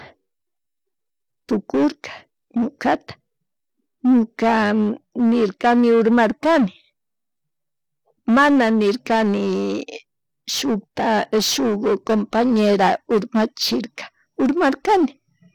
tukurka ñukata, ñuka nirkani urmarkani, mana nirkani shut, shuk compañera urmachirka, urmarkani